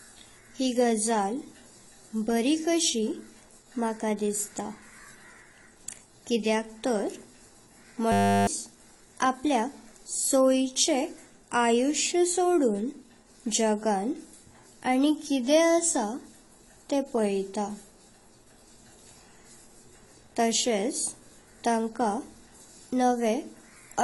हे गजल बरी कशी म्हाका दिसता, कारण मानिस आपले सोयिचे आयुष्य सोडून जगान आनी कित। असा ते पायता तशेच तांका नवीन